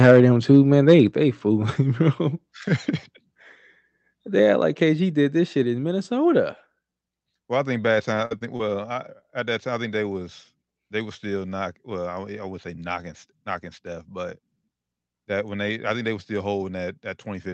hired them too, man. They they fooling, bro. they had like KG did this shit in Minnesota. Well, I think bad time. I think well, I, at that time, I think they was they were still knock. Well, I, I would say knocking knocking stuff, but that when they, I think they were still holding that that 2015